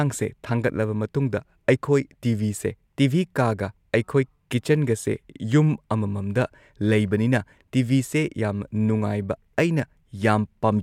ꯊꯥꯡꯒꯠꯂꯕ ꯃꯇꯨꯡꯗ ꯑꯩꯈꯣꯏ ꯇꯤꯚꯤꯁꯦ ꯇꯤ ꯚꯤ ꯀꯥꯒ ꯑꯩꯈꯣꯏ ꯀꯤꯆꯟꯒꯁꯦ ꯌꯨꯝ ꯑꯃꯃꯝꯗ ꯂꯩꯕꯅꯤꯅ ꯇꯤ ꯚꯤꯁꯦ ꯌꯥꯝ ꯅꯨꯡꯉꯥꯏꯕ ꯑꯩꯅ ꯌꯥꯝ